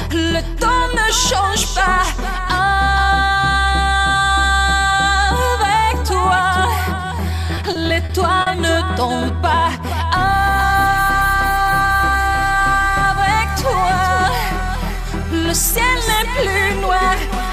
tombe pas